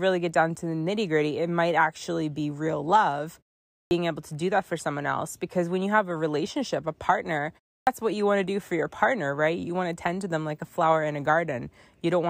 really get down to the nitty gritty, it might actually be real love being able to do that for someone else. Because when you have a relationship, a partner, that's what you want to do for your partner, right? You want to tend to them like a flower in a garden. You don't